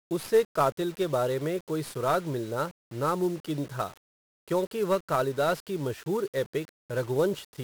उससे क़ातिल के बारे में, कोई सुराग़ मिलना नामुमकिन था, क्योंकि वह, कालिदास की मशहूर एपिक रघुवंश